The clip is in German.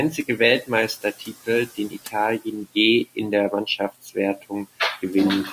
einzige Weltmeister-Titel, den Italien je in der Mannschaftswertung gewinnen